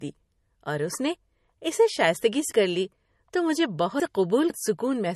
دی اور اس نے اسے شائستگی سے قبول کر لی تو مجھے بہت سکون